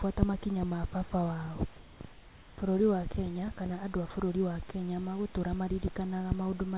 makinya ma baba wao. Bũrũri wa Kenya, kana andũ a Kenya megũtũra marĩrĩkanaga maũndũ